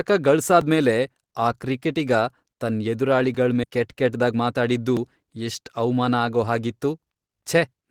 ಗಳ್ಸಾದ್ಮೇಲೆ ಆ ಕ್ರಿಕೆಟಿಗ ತನ್ ಎದುರಾಳಿಗಳ್ಮೇಲೆ ಕೆಟ್ಕೆಟ್ದಾಗ್ ಮಾತಾಡಿದ್ದು ಎಷ್ಟ್ ಅವ್ಮಾನ ಆಗೋ ಹಾಗಿತ್ತು, ಛೆ